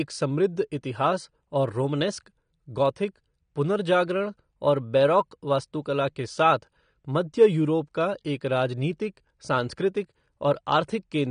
एक समृद्ध इतिहास और रोमनेस्क, गौथिक, पुनर्जागरण और बैरोक़ वास्तुकला के साथ मध्य यूरोप का एक राजनीतिक, सांस्कृतिक और आर्थिक केंद्र